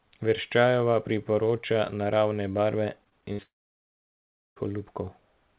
Verščajeva priporoča naravne barve, in olupkov.